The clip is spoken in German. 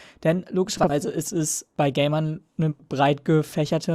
Denn logischerweise ist es bei Gamern eine breit gefächerte